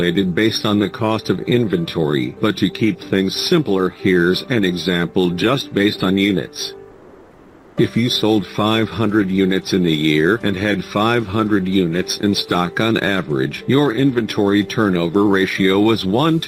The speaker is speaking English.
based on the cost of inventory, but to keep things simpler here's an example just based on units. If you sold 500 units in a year and had 500 units in stock on average, your inventory turnover ratio was 1 to